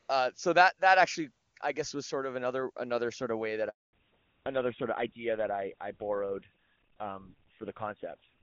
uh, so that that actually I guess was sort of another another sort of way that another sort of idea that I I borrowed um, for the concept